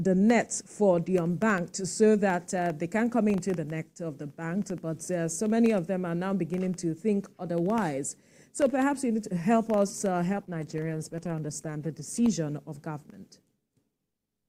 the net for the unbanked so that uh, they can come into the net of the banked. But uh, so many of them are now beginning to think otherwise. So perhaps you need to help us uh, help Nigerians better understand the decision of government.